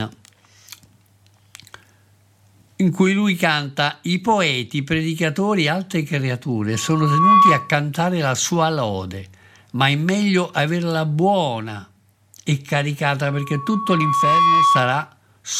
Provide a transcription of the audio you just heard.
in cui lui canta I poeti, i predicatori, e altre creature sono tenuti a cantare la sua lode, ma è meglio averla buona e caricata perché tutto l'inferno sarà